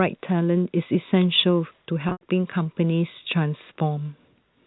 right talent is essential to helping companies transform